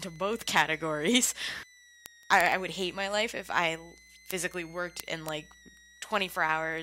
into both categories, I, I would hate my life if I physically worked and like 24 hours